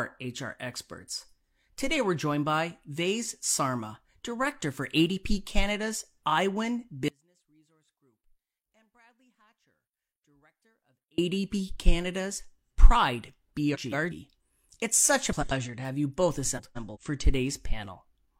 HR experts. Today we're joined by Vase Sarma, Director for ADP Canada's iWin ADP Canada's Pride BRG. It's such a pleasure to have you both assembled for today's panel.